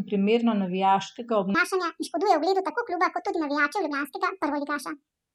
primerno navijaško obnašanje in škoduje ugledu tako kluba kot tudi navijačev ljubljanskega prvoligaša.